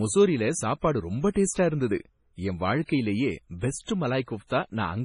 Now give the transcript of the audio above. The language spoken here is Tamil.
முசோரில சாப்பாடு ரொம்ப டேஸ்ட்டா இருந்தது. என் வாழ்க்கையிலேயே பெஸ்ட் மலாய் கோஃப்தா நான்